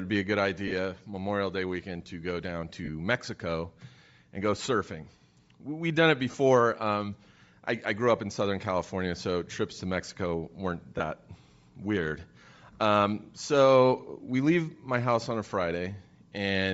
would be a good idea Memorial Day weekend to go down to Mexico and go surfing. We'd done it before. Um, I, I, grew up in Southern California, so trips to Mexico weren't that weird. Um, so we leave my house on a Friday and